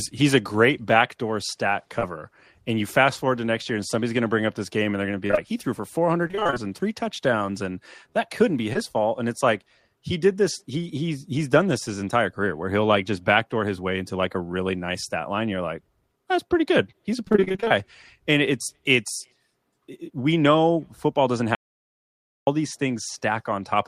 he's a great backdoor stat cover and you fast forward to next year and somebody's going to bring up this game and they're going to be like he threw for 400 yards and three touchdowns and that couldn't be his fault and it's like he did this he he's he's done this his entire career where he'll like just backdoor his way into like a really nice stat line you're like that's pretty good he's a pretty good guy and it's it's we know football doesn't happen all these things stack on top